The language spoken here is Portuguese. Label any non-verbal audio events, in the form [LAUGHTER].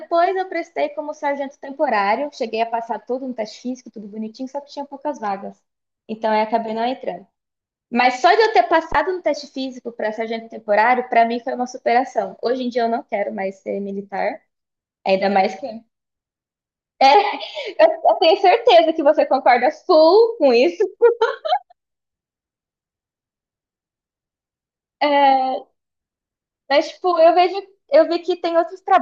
Depois eu prestei como sargento temporário. Cheguei a passar todo um teste físico, tudo bonitinho, só que tinha poucas vagas. Então, eu acabei não entrando. Mas só de eu ter passado no teste físico para sargento temporário, para mim foi uma superação. Hoje em dia eu não quero mais ser militar. Ainda mais que. É, [LAUGHS] eu, eu tenho certeza que você concorda full com isso. É, Mas, tipo, eu vejo, eu vi que tem outros